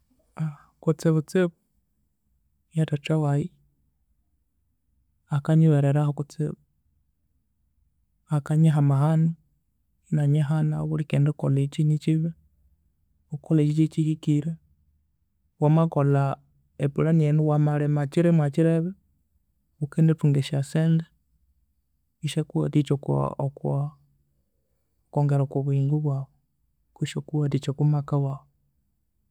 kutsibu kutsibu ya thatha waghe akanyiberaho kutsibu, akanyiha amahano, enanyihana ghulhekendikolha eki nikibi ghulkolhe eki kyekihikire wamakolha eplani enu wamalhima ekirimwa kirebe ghukendithunga esyo sente esyakuwathikya okwa okwa okea eryongera okwa buyingo bwaghu kutse esyakuwathikya okwa maka waghu